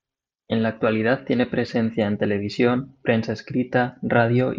En la actualidad tiene presencia en televisión, prensa escrita, radio